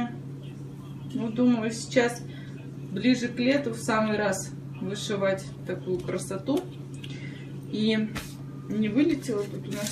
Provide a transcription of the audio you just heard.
Ну, думаю, сейчас ближе к лету в самый раз вышивать такую красоту. И не вылетела тут у нас